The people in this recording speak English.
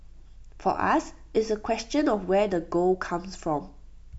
for us it's A question of where the gold comes from